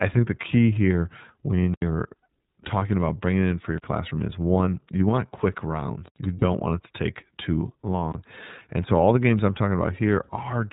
I think the key here when you're talking about bringing in for your classroom is one, you want quick rounds. You don't want it to take too long. And so all the games I'm talking about here are